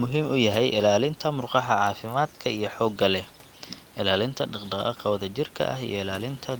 muhiim u yahay ilaalinta murqaha caafimaadka iyo xoogga leh, ilaalinta dhaqdhaqaaqa wadajirka ah, iyo ilaalinta